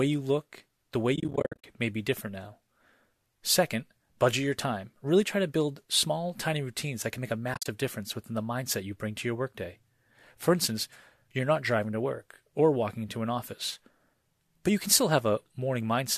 you look, the way you work may be different now. Second, budget your time. Really try to build small, tiny routines that can make a massive difference within the mindset you bring to your workday. For instance, you're not driving to work or walking to an office, but you can still have a morning mindset